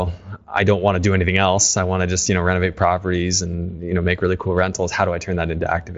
I don't want to do anything else. I want to just you know renovate properties and you know make really cool rentals. How do I turn that into active